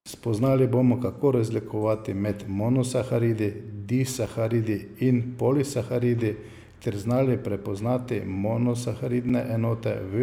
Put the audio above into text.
Spoznali bomo, kako razlikovati med monosaharidi, disaharidi in polisaharidi ter znali prepoznati monosaharidne enote v